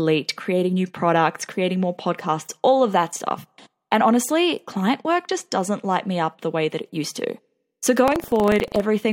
Elite, creating new products, creating more podcasts, all of that stuff. And honestly, client work just doesn't light me up the way that it used to. So going forward, everything